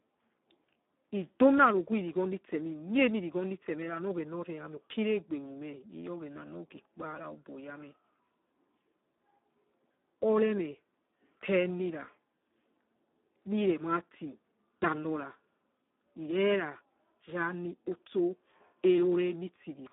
aigbe khueme iyo ofhe na huge kpara obo yime ore mete lira line matidahira laira khian okpogo eli itsi laigwo